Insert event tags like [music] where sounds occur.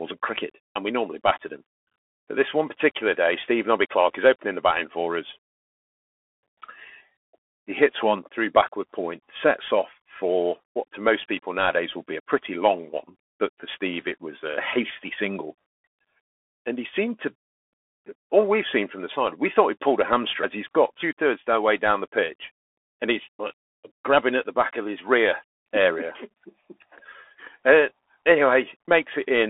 wasn't cricket, and we normally battered them. But this one particular day, Steve Nobby Clark is opening the batting for us. He hits one through backward point, sets off for what to most people nowadays will be a pretty long one, but for Steve, it was a hasty single and he seemed to. All we've seen from the side, we thought he pulled a hamstring as he's got two thirds of the way down the pitch, and he's grabbing at the back of his rear area. [laughs] uh, anyway, makes it in,